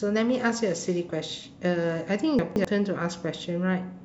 let me ask you a silly ques~ uh I think it's your turn to ask question right